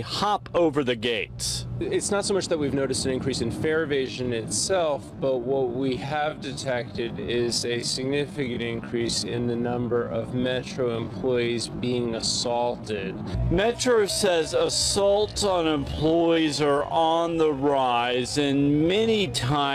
hop over the gates. It's not so much that we've noticed an increase in fare evasion itself, but what we have detected is a significant increase in the number of Metro employees being assaulted. Metro says assaults on employees are on the rise and many times